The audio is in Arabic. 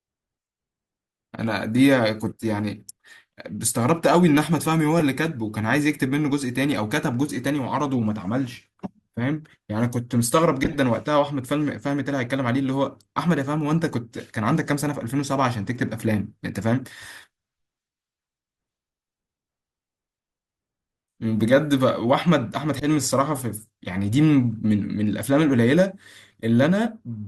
انا دي كنت يعني استغربت قوي ان احمد فهمي هو اللي كاتبه وكان عايز يكتب منه جزء تاني او كتب جزء تاني وعرضه وما اتعملش فاهم يعني كنت مستغرب جدا وقتها واحمد فهمي فهمي طلع يتكلم عليه اللي هو احمد يا فهمي وانت كنت كان عندك كام سنه في 2007 عشان تكتب افلام انت فاهم بجد ف- واحمد احمد حلمي الصراحه في يعني دي من من من الافلام القليله اللي انا